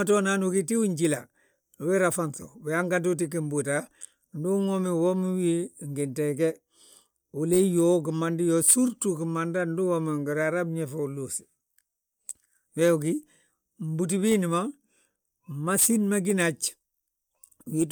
tooni ugí tíw jíla, we raŧanŧu, we hanganti, uti gi mbúuta, ndu unwomi womi wi, ndi nteege, uleey gimandi yo, súrtu gimanda ndu uwomi wi ngi raara mñefi unluusi. Weewi gí mbúti biindi ma, masín ma gí haj, wii